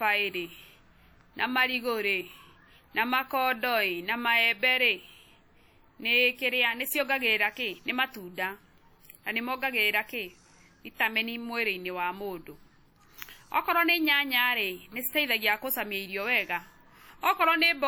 rĩ na marigũ rĩ na makondo ĩ na maeĩbe rĩ nĩ ciongagĩrĩra kĩ? nĩ matunda na nĩ momgagĩrĩra kĩ? vitamin mwĩrĩ-inĩ wa mũndũ. Okorwo nĩ nyanya rĩ nĩ citeithagia gũcamia irio wega, okorwo nĩ